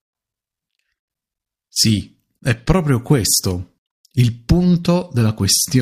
Sì, è proprio questo il punto della questione.